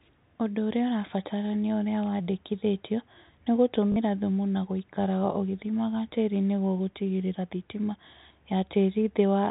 Ũndũ ũrĩa ũrabatarania ũrĩa wandĩkithĩtio nĩ gũtũmĩra thumu na gũikaraga ũgĩthimaga tĩĩri nĩguo gũtigĩrĩra thitima ya tĩĩri ĩthĩ wa